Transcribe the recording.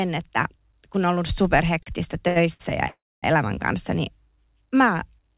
että kun on ollut superhektistä töissä ja elämän kanssa, niin mä